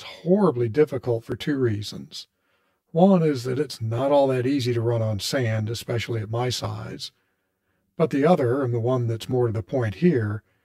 horribly difficult for two reasons. One is that it's not all that easy to run on sand, especially at my size. But the other, and the one that's more to the point here,